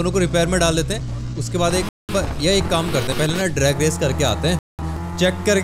दोनों को रिपेयर में डाल लेते हैं उसके बाद एक बार यह एक काम करते हैं पहले ना ड्रैग रेस करके आते हैं चेक करके